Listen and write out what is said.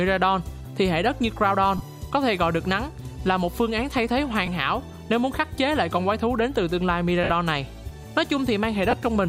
Miradon thì hệ đất như Groudon có thể gọi được nắng là một phương án thay thế hoàn hảo nếu muốn khắc chế lại con quái thú đến từ tương lai Miradon này. Nói chung thì mang hệ đất trong mình